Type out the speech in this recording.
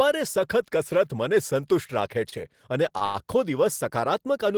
સખત કસરત મને સંતુષ્ટ રાખે છે અને આખો દિવસ સકારાત્મક